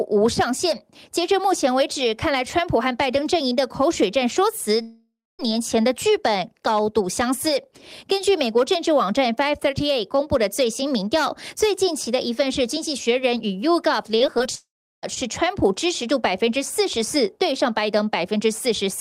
无上限截至目前为止看来川普和拜登阵营的口水战说辞年前的剧本高度相似根据美国政治网站 five thirty eight 公布的最新民调最近期的一份是经济学人与 ugo v 联合执是川普支持度百分之四十四对上百拜登百分之四十